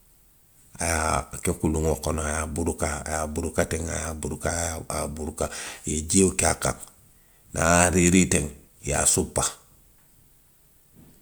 a ye a ke kuluŋo kono, a ye a buduka, a ye a buduka teŋ, a ye a buruka, a ye a buruka, i ye jio ke a kaŋ, niŋ a ye a riirii teŋ, i ye a suppa,